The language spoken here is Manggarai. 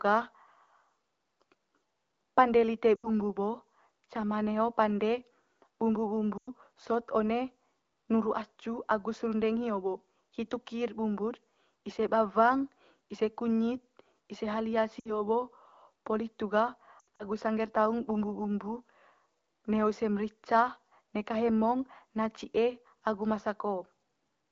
gah pande lite bumbu bo cama neho pande bumbu bumbu sot one nuru acu agu serundeng hio bo. Hitu ki'd bumbu'd ise bawang, ise kunyit, ise halia sio bo poli hitu gah agu sangger taung bumbu bumbu neho ise merica neka hemong na ci'e agu masako.